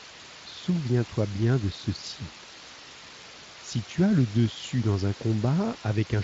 souviens-toi bien de ceci si tu as le dessus dans un combat avec un